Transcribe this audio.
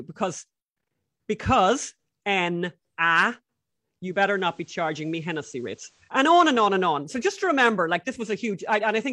Because, because N A, you better not be charging me Hennessy rates. And on and on and on. So just to remember, like this was a huge, I, and I think